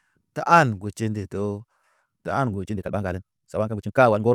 ta han betʃi ndedo, de an betʃi nde tel ɓa ŋgalen. Sawaka betʃi ka wal ŋgoro